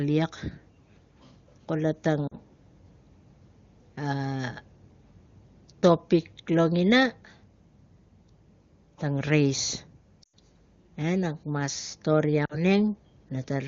lakliek kula tang a tang topic logina tang reis e nak mas stori auneng e tang